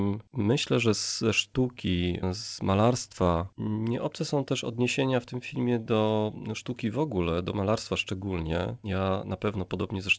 myślę, że ze sztuki, z malarstwa. Nieobce są też odniesienia w tym filmie do sztuki w ogóle, do malarstwa szczególnie. Ja na pewno, podobnie zresztą